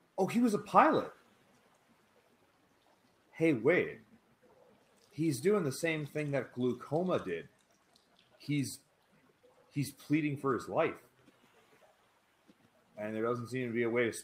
Oh, he was a pilot. Hey, wait. He's doing the same thing that Glaucoma did. He's he's pleading for his life. And there doesn't seem to be a way to